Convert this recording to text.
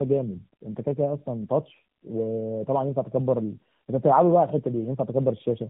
جامد انت كده كده اصلا تاتش وطبعا ينفع تكبر ال... انت بتلعبوا بقى على الحته دي ينفع تكبر الشاشه